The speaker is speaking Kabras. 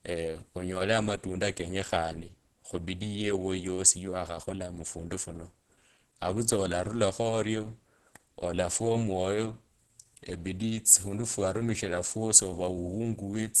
onyole omutunda kenyakhane khubidii yeuwo yosi yiwakhakhola mufundufuno avudha olarulakho orio olafwa omwoyo ebidii tsi afundu fuwarumishi fwasi. ova uwunguwe